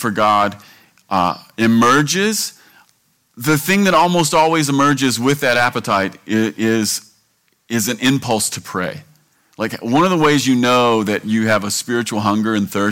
for god uh, emerges the thing that almost always emerges with that appetite is is an impulse to pray like one of the ways you know that you have a spiritual hunger and thirst